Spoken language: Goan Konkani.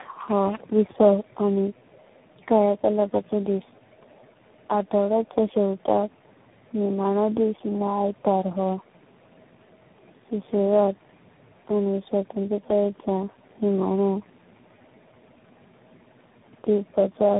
हो विसावा आनी कायाकल्पाचो दिस! आठवड्याचें शेवटाकां शान्तिचो दिस म्हूण आयतरा हो सुसगड। आनी स्वतंत्र्याच्या शान्ती